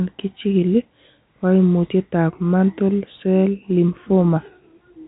Kichikili koimutietab Mantle cell lymphoma.